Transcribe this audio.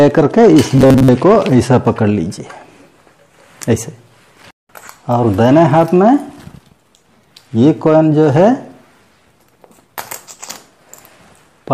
लेकर के इस डब्बे को ऐसा पकड़ लीजिए ऐसे और दाहिने हाथ में ये कॉइन जो है